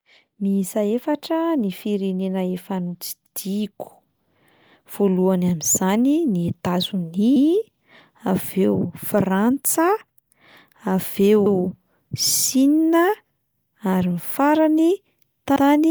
Miisa efatra ny firenena efa notsidihiko: voalohany amin'izany ny Etazonia, avy eo Frantsa, avy eo Sina ary ny farany tany